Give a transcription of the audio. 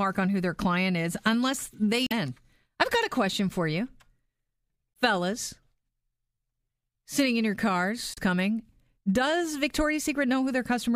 mark on who their client is, unless they men. I've got a question for you. Fellas, sitting in your cars, coming. Does Victoria's Secret know who their customers